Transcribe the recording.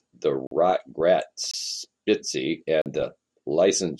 the Rotgratspitze and Lisenser